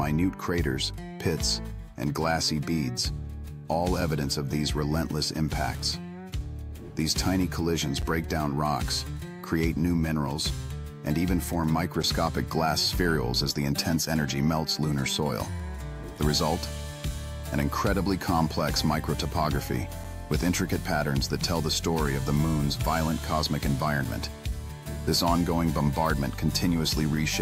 minute craters, pits, and glassy beads, all evidence of these relentless impacts. These tiny collisions break down rocks, create new minerals, and even form microscopic glass spherules as the intense energy melts lunar soil. The result? An incredibly complex microtopography with intricate patterns that tell the story of the moon's violent cosmic environment. This ongoing bombardment continuously reshapes